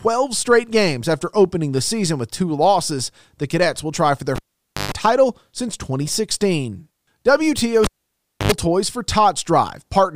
12 straight games after opening the season with two losses. The cadets will try for their title since 2016. WTOC's Toys for Tots Drive, partnering